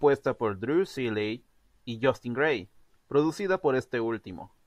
compuesta por Drew Seeley y Justin Gray, producida por este último.